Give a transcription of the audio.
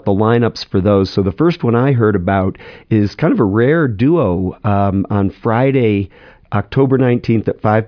the lineups for those. So the first one I heard about is kind of a rare duo um, on Friday. October 19th at Five